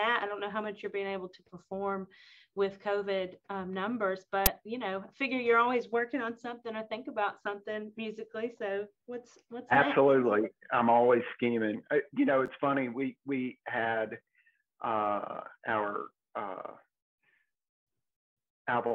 that. I don't know how much you're being able to perform with COVID um, numbers, but you know, I figure you're always working on something or think about something musically. So what's what's absolutely? Next? I'm always scheming. Uh, you know, it's funny. We we had uh, our uh, album